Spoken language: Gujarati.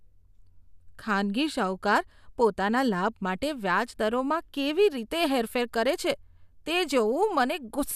ખાનગી શાહુકાર પોતાના લાભ માટે વ્યાજ દરોમાં કેવી રીતે હેરફેર કરે છે, તે જોવું મને